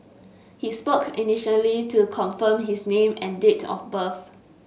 he spoke initially to confirm his name and date of birth